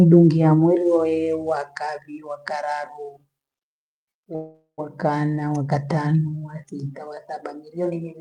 mbungi yang'uruwee wakavi wakalabo, wakana wakatanua kiita wa saba milele